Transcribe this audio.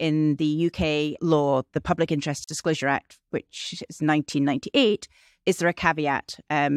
in the UK law, the Public Interest Disclosure Act, which is 1998, is there a caveat um,